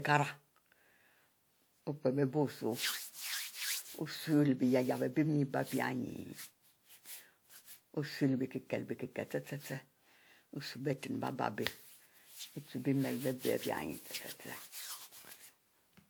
lehkieri npie bie bieh osu osu osu osu osu, nsuieh bie yeb-yeb bienbie bie kiekile chie-chie osu bietem bie-bielebiu osu osu